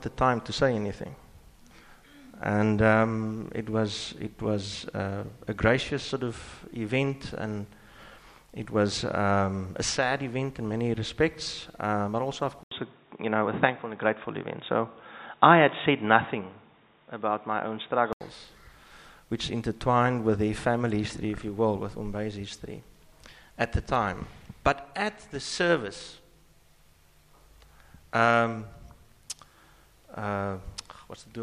the time to say anything. And um, it was it was uh, a gracious sort of event, and it was um, a sad event in many respects, uh, but also, of course, a, you know, a thankful and grateful event. So I had said nothing about my own struggles, which intertwined with the family history, if you will, with Oom Bey's history at the time but at the service, um, uh, what's the